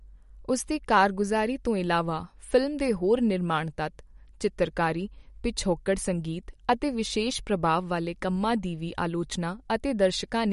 ਉਸ ਦੀ ਕਾਰਗੁਜ਼ਾਰੀ ਤੋਂ ਇਲਾਵਾ, ਫ਼ਿਲਮ ਦੇ ਹੋਰ ਨਿਰਮਾਣ ਤੱਤ, ਚਿੱਤਰਕਾਰੀ, ਪਿਛੋਕੜ ਸੰਗੀਤ ਅਤੇ ਵਿਸ਼ੇਸ਼ ਪ੍ਰਭਾਵ ਵਾਲੇ ਕੰਮਾਂ ਦੀ ਵੀ ਆਲੋਚਨਾ ਅਤੇ ਦਰਸ਼ਕਾਂ